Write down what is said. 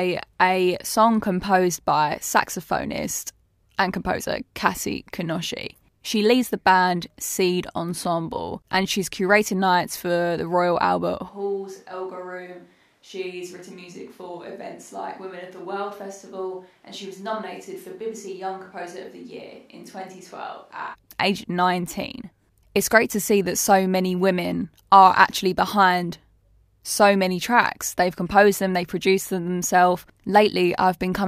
a song composed by saxophonist and composer Cassie Kinoshi. She leads the band Seed Ensemble and she's curated nights for the Royal Albert Hall's Elgar Room. She's written music for events like Women of the World Festival and she was nominated for BBC Young Composer of the Year in 2012 at age 19. It's great to see that so many women are actually behind so many tracks. They've composed them, they produced them themselves. Lately, I've been coming